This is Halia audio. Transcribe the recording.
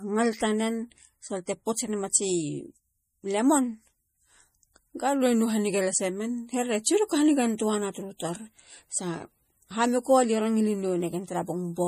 ngal nen. salute pots nema tsi lemon. galue no haniga lasemen. herene tsiruku hanigan toana turu tor. sa. a hamioko. lie ron ngilin nonegen tara bongbong.